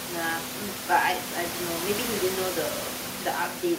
nah mm but I I don't know maybe he didn't know the the updates